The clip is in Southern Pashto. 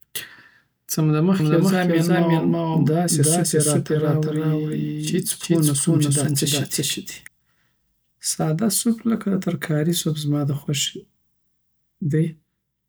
څه موده مخکی یوځای میلمه وم داسی سوپ یی راته داوړی چی هیڅ پوه نسوم چی دا څه شی دی ساده سوپ لکه د ترکاری سوپ زما دخوښی دی